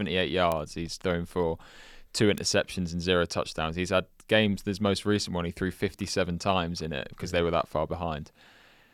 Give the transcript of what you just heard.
78 yards. He's thrown for two interceptions and zero touchdowns. He's had games, this most recent one, he threw 57 times in it because they were that far behind.